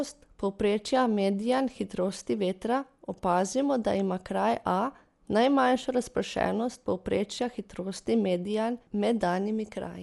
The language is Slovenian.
povprečja median hitrosti vetra, opazimo, da ima kraj A najmanjšo razpršenost povprečja hitrosti median med danimi kraji.